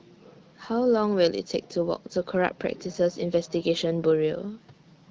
How Long Will IT Take to Walk to Corrupt Practices Investigation Bureau